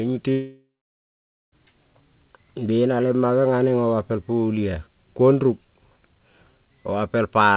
mut-e bena le-ma meng aneng oma pel poli-a kuondrung oma pel palo